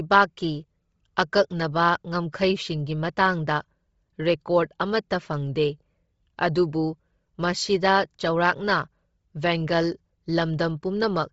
ꯂꯩꯕꯥꯛꯀꯤ ꯑꯀꯛꯅꯕ ꯉꯝꯈꯩꯁꯤꯡꯒꯤ ꯃꯇꯥꯡꯗ ꯔꯦꯀꯣꯔꯗ ꯑꯃꯇ ꯐꯪꯗꯦ, ꯑꯗꯨꯕꯨ ꯃꯁꯤꯗ ꯆꯥꯎꯔꯥꯛꯅ ꯕꯦꯡꯒꯜ ꯂꯝꯗꯝ ꯄꯨꯝꯅꯃꯛ